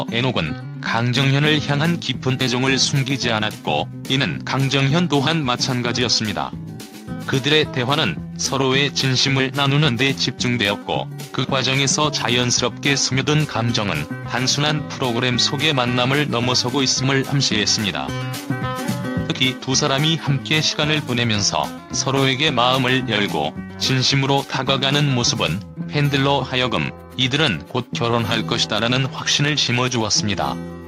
에녹은 강정현을 향한 깊은 애정을 숨기지 않았고 이는 강정현 또한 마찬가지였습니다. 그들의 대화는 서로의 진심을 나누는 데 집중되었고 그 과정에서 자연스럽게 스며든 감정은 단순한 프로그램 속의 만남을 넘어서고 있음을 암시했습니다. 특히 두 사람이 함께 시간을 보내면서 서로에게 마음을 열고 진심으로 다가가는 모습은 팬들로 하여금 이들은 곧 결혼할 것이다라는 확신을 심어주었습니다.